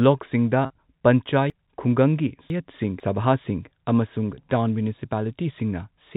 ꯕ꯭ꯂꯣꯛꯁꯤꯡꯗ ꯄꯟꯆꯥꯌꯠꯁꯤꯡ ꯈꯨꯡꯒꯪꯒꯤ ꯁꯚꯥꯁꯤꯡ ꯑꯃꯁꯨꯡ ꯇꯥꯎꯟ ꯃ꯭ꯌꯨꯅꯤꯁꯤꯄꯥꯂꯤꯇꯤꯁꯤꯡꯅ